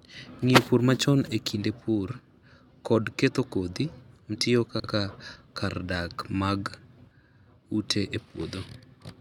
Ngiyo puro machon e kinde purr kod ketho kodhi mtiyo kaka kar dak mag ute e puodho.